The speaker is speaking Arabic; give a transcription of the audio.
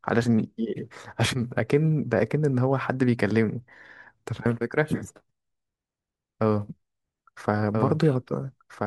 علشان ي- عشان اكن ده اكن ان هو حد بيكلمني انت فاهم الفكره اه فبرضه يعتبر